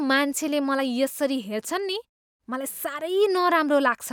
मान्छेले मलाई यसरी हेर्छन् नि, मलाई साह्रै नराम्रो लाग्छ।